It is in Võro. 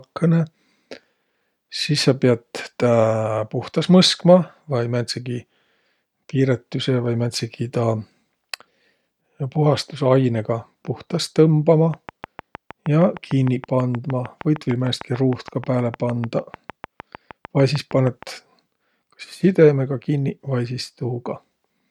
haavakõnõ, sis sa piät taa puhtas mõskma vai määntsegi piiretüse vai määntsegi taa puhastusainõga puhtas tõmbama ja kinniq pandma. Võit viil määnestki ruuht ka pääle pandaq. Vai sis panõt sidemega kinniq vai sis tuugaq,